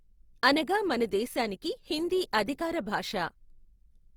అనగా మన దేశానికి హిందీ అధికార భాష.